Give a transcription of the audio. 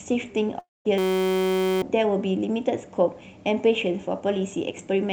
shifting gears mode there will be limit scope and patience for policy